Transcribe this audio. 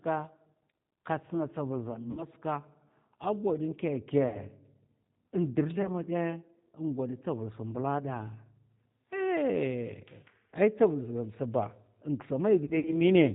ntka ka tsna tsavul zan mas ka a gwad nkèkè? Ndrsla madè ngwad tsavul sa nbla da ayy a tsavul zan sba ngasa mai gid.